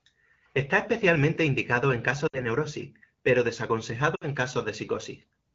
Está especialmente indicado en casos neurosis, pero desaconsejado en casos de psicosis.